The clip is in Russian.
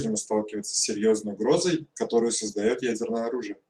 сталкивается с серьезной угрозой, которую создает ядерное оружие.